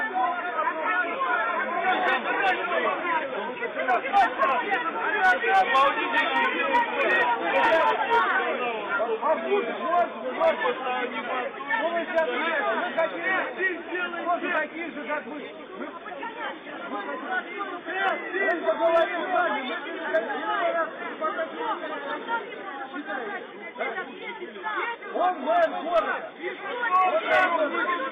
А в суде что вы забыли? Мы хотим тоже такие же, как вы. Вы поговорим с вами. Мы он мэр города. Он мэр города.